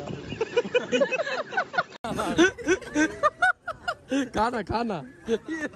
खाना खाना